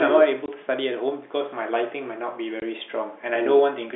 not able to study at home because my lighting might not very strong and i don't want to increase